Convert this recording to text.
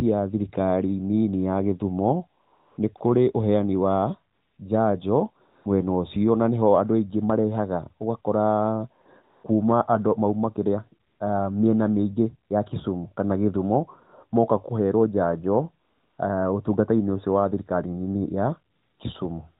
cia thirikari nini ya Kisumu, nĩ kũrĩ ũheani wa njanjo mwena ũcio na niho andũ aingĩ marehaga ũgakora andũ mauma kĩrĩa, mĩena mĩingĩ ya Kisumu kana Githumo, moka kũherwo njanjo ũtungata-inĩ ũcio wa thirikari nini ya Kisumu